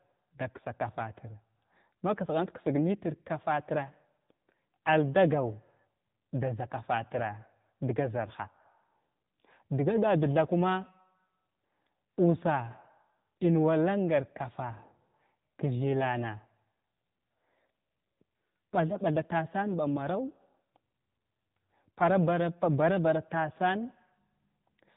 da ksa kafatir ma ksghant ksəg ksəg nətir ka kafatira ardagar da za kafa tira dəga zarha dəga dad tha kuma uusa in wa kangar kafa’a ka zəlana mɓatha mɓatha tasan ba maraw para ɓ’arana ɓaraɓaran tasan